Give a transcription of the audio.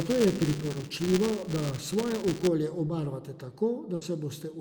Zato je priporočljivo, da svoje okolje obarvate tako, da se boste